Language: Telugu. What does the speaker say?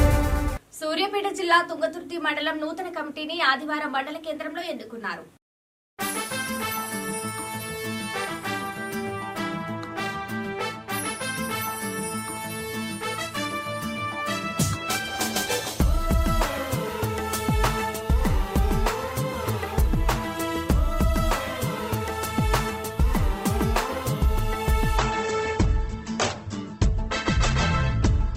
జిల్లా తుంగతుర్తి మండలం నూతన కమిటీని ఆదివారం మండల కేంద్రంలో ఎన్నుకున్నారు